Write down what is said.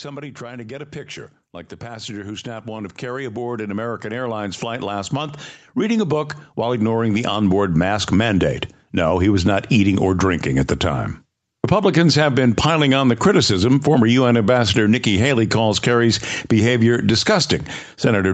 somebody trying to get a picture, like the passenger who snapped one of Kerry aboard an American Airlines flight last month, reading a book while ignoring the onboard mask mandate. No, he was not eating or drinking at the time. Republicans have been piling on the criticism former UN Ambassador Nikki Haley calls Kerry's behavior disgusting. Senator